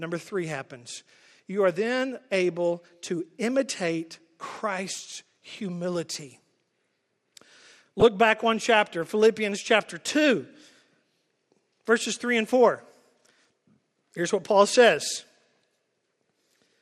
number three happens. You are then able to imitate Christ's humility. Look back one chapter, Philippians chapter 2, verses 3 and 4. Here's what Paul says